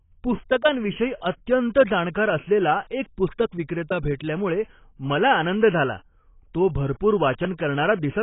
पुस्तकांविषयी अत्यंत जाणकार असलेला एक पुस्तक विक्रेता भेटल्यामुळे मला आनंद झाला. तो भरपूर वाचन करणारा दिसत